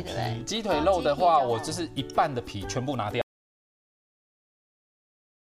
腿鸡腿肉的话，我就是一半的皮全部拿掉，